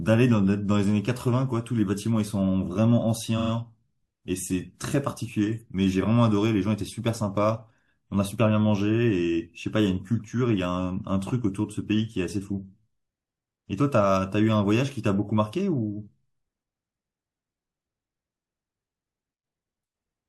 d'aller dans, d'être dans les années 80, quoi. Tous les bâtiments, ils sont vraiment anciens et c'est très particulier. Mais j'ai vraiment adoré. Les gens étaient super sympas. On a super bien mangé et je sais pas, il y a une culture, il y a un, un truc autour de ce pays qui est assez fou. Et toi, t'as, t'as eu un voyage qui t'a beaucoup marqué ou?